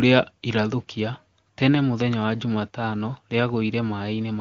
ria irathũkia tene mũthenya wa jumatano riagũire maeini